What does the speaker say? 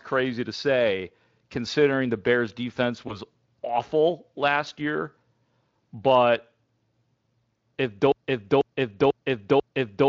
crazy to say considering the Bears defense was awful last year. But if those